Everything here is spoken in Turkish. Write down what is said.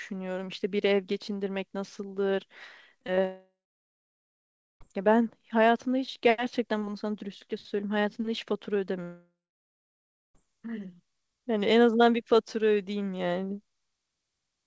düşünüyorum. İşte bir ev geçindirmek nasıldır? Ee, ya ben hayatımda hiç gerçekten bunu sana dürüstlükle söyleyeyim. Hayatımda hiç fatura ödemedim. Yani en azından bir fatura ödeyeyim yani.